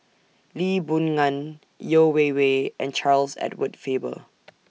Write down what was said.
Lee Boon Ngan Yeo Wei Wei and Charles Edward Faber